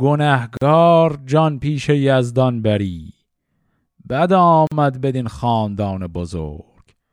گنهگار جان پیش یزدان بری بد آمد بدین خاندان بزرگ